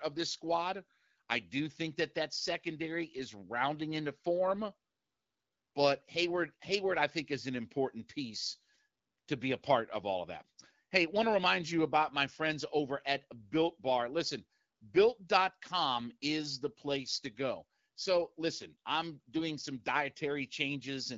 of this squad. I do think that that secondary is rounding into form. But Hayward, Hayward, I think is an important piece to be a part of all of that. Hey, want to remind you about my friends over at Built Bar. Listen, built.com is the place to go. So, listen, I'm doing some dietary changes